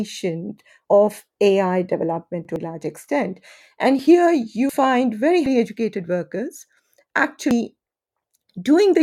of AI development to large extent. And here you find very highly educated workers actually doing the